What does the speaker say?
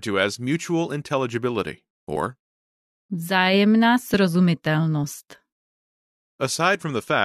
to as mutual intelligibility, or Vzájemná srozumitelnost. Aside from the fact